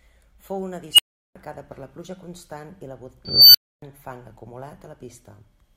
Fou una edició marcada per la pluja constant i l'abundant fang acumulat a la pista.